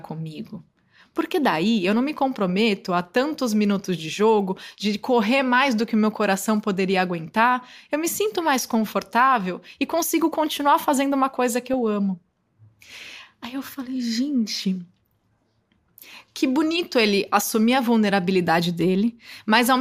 comigo. Porque daí eu não me comprometo a tantos minutos de jogo, de correr mais do que o meu coração poderia aguentar, eu me sinto mais confortável e consigo continuar fazendo uma coisa que eu amo. Aí eu falei, gente, que bonito ele assumir a vulnerabilidade dele, mas ao